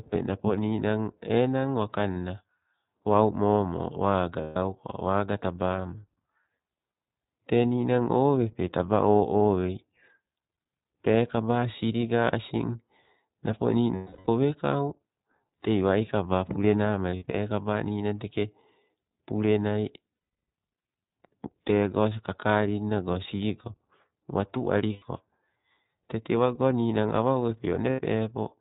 napo ninang, enang wakanna, wau imo moko waga gauko, waaga tabamo, te ninang owepe taba oh oh wei, pekaba asin siliga napo ninan kowekau, tei waikaba pulenamai, pekaba ninang teke, pulenai, tego kakalin nago sigo watu aliko te tewago ninan awa awepe, onee pepo